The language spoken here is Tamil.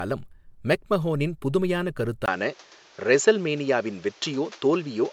மெக்மஹோனின் புதுமையான கருத்தான ரெஸல்மேனியாவின் வெற்றியோ தோல்வியோ